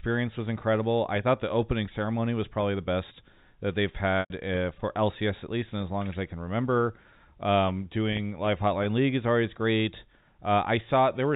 experience was incredible. I thought the opening ceremony was probably the best that they've had uh, for LCS at least, and as long as I can remember. Um, doing live Hotline League is always great. Uh, I saw there were